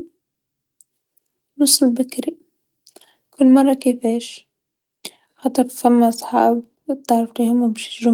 نوصل بكري، كل مرا كيفاش، خاطر فما صحاب تعرفيهم فماش يجو